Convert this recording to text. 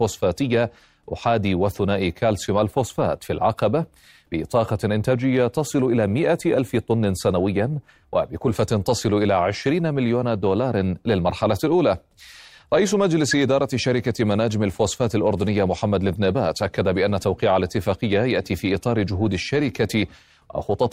الفوسفاتية أحادي وثنائي كالسيوم الفوسفات في العقبة بطاقة إنتاجية تصل إلى مئة ألف طن سنويا وبكلفة تصل إلى 20 مليون دولار للمرحلة الأولى رئيس مجلس إدارة شركة مناجم الفوسفات الأردنية محمد لبنبات أكد بأن توقيع الاتفاقية يأتي في إطار جهود الشركة وخططها